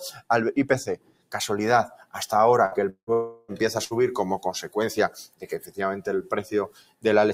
al IPC? Casualidad, hasta ahora que el PVPC empieza a subir como consecuencia de que efectivamente el precio de la